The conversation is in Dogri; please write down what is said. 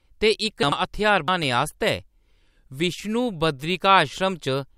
ते इक हथ्यार आस्तै , विष्णु बदरिकाश्रम च